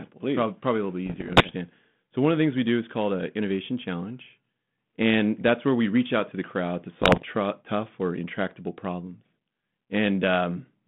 example. Yeah, prob- probably a little bit easier to understand. Yeah. So one of the things we do is called an innovation challenge, and that's where we reach out to the crowd to solve tr- tough or intractable problems. And um,